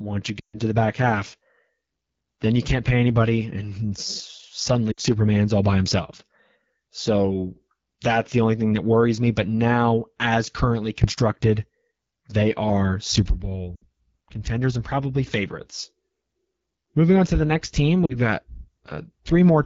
once you into the back half, then you can't pay anybody. And suddenly Superman's all by himself. So that's the only thing that worries me. But now, as currently constructed, they are Super Bowl contenders and probably favorites. Moving on to the next team, we've got uh, three more